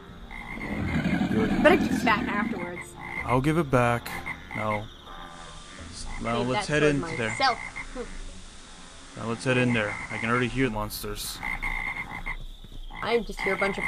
Good. Better give it back afterwards. I'll give it back. No. Now let's head in myself. there. Hmm. Now let's head in there. I can already hear the monsters. I just hear a bunch of